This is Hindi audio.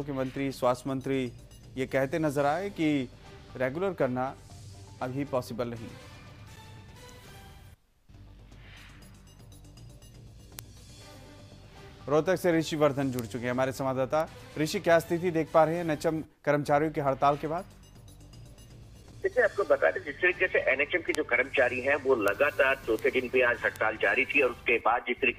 के मंत्री स्वास्थ्य मंत्री ये कहते नजर आए कि रेगुलर करना अभी पॉसिबल नहीं रोहतक से ऋषि वर्धन जुड़ चुके हैं हमारे संवाददाता ऋषि क्या स्थिति देख पा रहे हैं नचम कर्मचारियों की हड़ताल के बाद देखिए आपको बता दें जिस तरीके से एनएचएम के जो कर्मचारी हैं वो लगातार चौथे दिन भी आज हड़ताल जारी थी और उसके बाद जिस तरीके